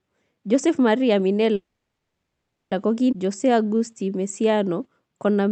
Jose Maria Minella kokinde Jose Agusti Mesiano konam